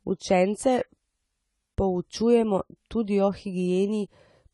Učence poučujemo tudi o higieni